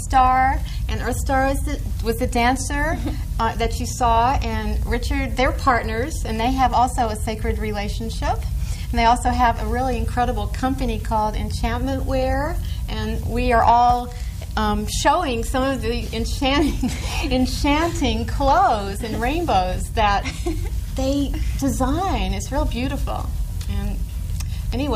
Earthstar, and Earthstar is the, was the dancer uh, that you saw, and Richard, they're partners, and they have also a sacred relationship. And they also have a really incredible company called Enchantment Wear, and we are all um, showing some of the enchanting, enchanting clothes and rainbows that they design. It's real beautiful. And anyway,